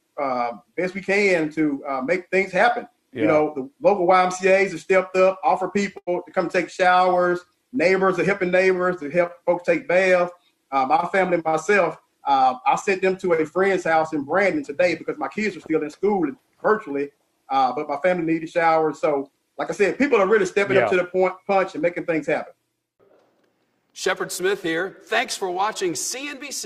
uh, best we can to uh, make things happen. Yeah. You know, the local YMCA's have stepped up, offer people to come take showers. Neighbors are helping neighbors to help folks take baths. Uh, my family and myself uh, I sent them to a friend's house in Brandon today because my kids are still in school virtually, uh, but my family needed showers. So, like I said, people are really stepping yeah. up to the point, punch and making things happen. Shepard Smith here. Thanks for watching CNBC